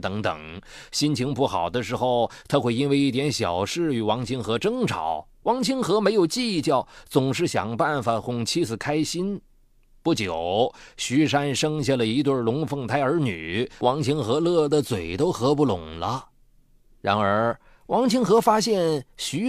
等等。心情不好的时候，他会因为一点小事与王清河争吵。王清河没有计较，总是想办法哄妻子开心。不久，徐山生下了一对龙凤胎儿女，王清河乐得嘴都合不拢了。然而，王清河发现徐